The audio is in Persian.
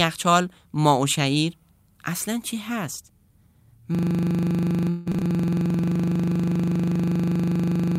یخچال ما و شعیر اصلا چی هست